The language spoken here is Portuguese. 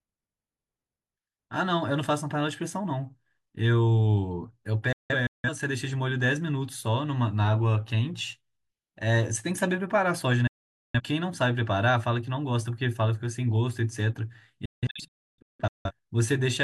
Ah, não, eu não faço na panela de pressão, não. Eu eu pego ela, você deixa de molho 10 minutos só numa, na água quente. É, você tem que saber preparar a soja, né? quem não sabe preparar, fala que não gosta, porque fala que fica sem gosto, etc. E realmente tem que saber preparar. Você deixa